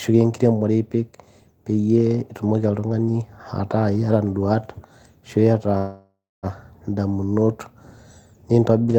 ashu kenkiremore ipik peyie itumoki oltung'ani ataa iyata induat ashu iyata indamunot nintobirarie